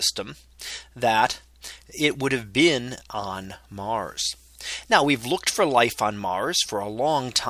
system that it would have been on Mars. Now we've looked for life on Mars for a long